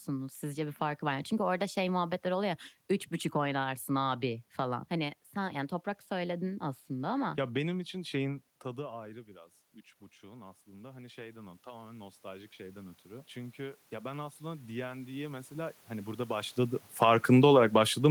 ediyorsunuz? Sizce bir farkı var mı? Çünkü orada şey muhabbetler oluyor ya. Üç buçuk oynarsın abi falan. Hani sen yani toprak söyledin aslında ama. Ya benim için şeyin tadı ayrı biraz. Üç buçuğun aslında hani şeyden o tamamen nostaljik şeyden ötürü. Çünkü ya ben aslında D&D'yi mesela hani burada başladı farkında olarak başladığım zamanı